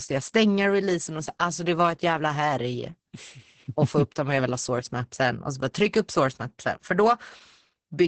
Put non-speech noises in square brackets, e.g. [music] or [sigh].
jag stänga releasen. Och så, alltså det var ett jävla härj. [laughs] Och få upp dem och jag vill ha source mapsen och så bara tryck upp source mapsen. För då